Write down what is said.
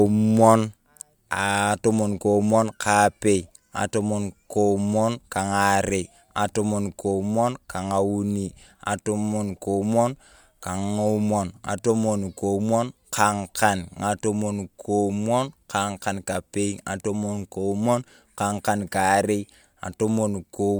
komon, ng'atomon komon kaapei, ng'atomon komon kaang'arei, ng'atomon komon kaang’au, ng'atomon, komon kaang'omon, ng'atomon komon kaang’akaan, ng'atomon komon kaang’akaapei, ng'atomon komon kang'akankarei, ng’atomon